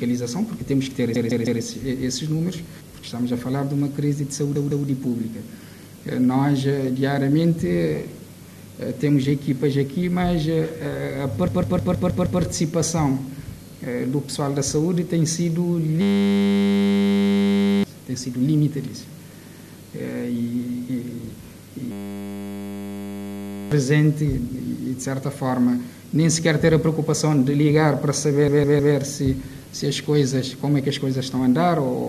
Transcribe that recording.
fiscalização, porque temos que ter esses, esses números, porque estamos a falar de uma crise de saúde pública. Eh, nós, eh, diariamente, eh, temos equipas aqui, mas a participação do pessoal da saúde tem sido tem sido limitadíssima. E, e, presente de certa forma, nem sequer ter a preocupação de ligar para saber se, se as coisas, como é que as coisas estão a andar ou,